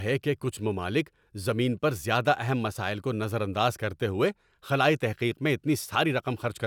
ہے کہ کچھ ممالک زمین پر زیادہ اہم مسائل کو نظر انداز کرتے ہوئے خلائی تحقیق میں اتنی ساری رقم خرچ کر